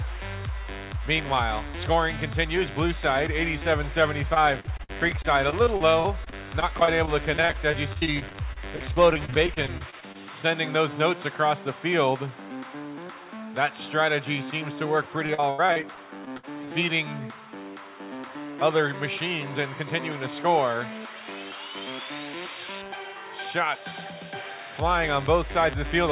Meanwhile, scoring continues. Blue side, 87-75. Creekside a little low, not quite able to connect as you see exploding bacon sending those notes across the field. That strategy seems to work pretty all right. Feeding other machines and continuing to score. Shots flying on both sides of the field